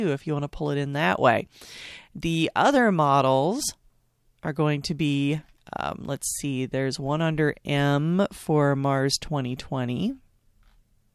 if you want to pull it in that way. The other models are going to be, um, let's see, there's one under M for Mars 2020.